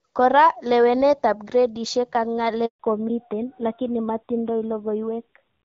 Kora, lewenetab gradishek ak ngalek komiten, lakini matindoi logoiwek